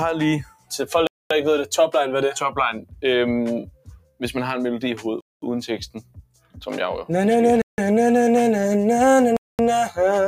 har lige... Til folk, der ikke ved det, topline, hvad er det? Topline. Øhm, hvis man har en melodi i hovedet uden teksten, som jeg jo. Na na na na na na na na na na na